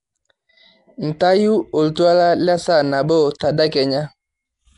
ntayu oltuala lesaa nabo tedekenya